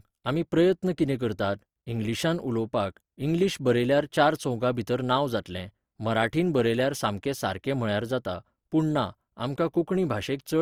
आमी प्रयत्न किदें करतात, इंग्लिशान उलोवपाक, इंग्लीश बरयल्यार चारचौगांभितर नांव जातलें, मराठीन बरयल्यार सामकें सारकें म्हळ्यार जाता, पूण ना, आमकां कोंकणी भाशेक चड